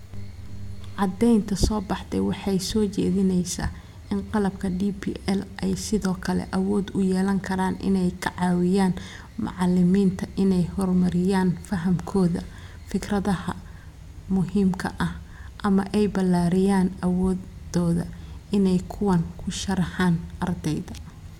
Caddaynta soo baxday waxay soo jeedinaysaa in qalabka DPL ay sidoo kale awood u yeelan karaan inay ka caawiyaan macallimiinta inay horumariyaan fahamkooda fikradaha muhiimka ah, ama ay ballaariyaan awooddooda inay kuwan u sharxaan ardayda.